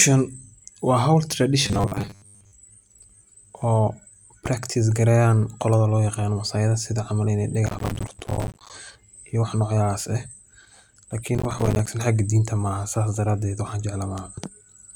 waa howl [cs[traditional eh oo [cs[practice gareyan qolada loo yaqaano maasayda sida camal ini dhegaha la durto iy wax nocaase lakini wax wanaagsan xaga dinta ma aha sida daraaded wax an jeclahay ma aha